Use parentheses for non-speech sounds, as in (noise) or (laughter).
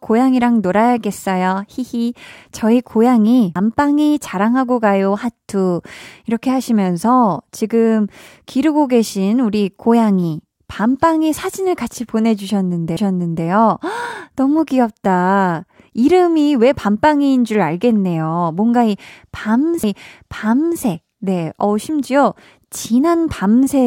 고양이랑 놀아야겠어요. 히히. 저희 고양이 밤빵이 자랑하고 가요. 하투. 이렇게 하시면서 지금 기르고 계신 우리 고양이 밤빵이 사진을 같이 보내주셨는데요. (gasps) 너무 귀엽다. 이름이 왜 밤빵이인 줄 알겠네요. 뭔가 이 밤색. 네, 어, 심지어 진한 밤색의